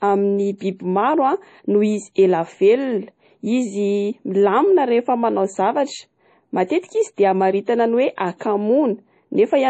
amin'ny biby maro a noho izy ela velona, izy milamina rehefa manao zavatra, matetika izy de hamaritana ny hoe akamoana nefa ihany